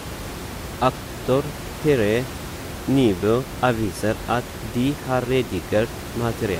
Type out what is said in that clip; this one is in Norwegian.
Aktor Terje Nybøe avviser at de har redigert materiale.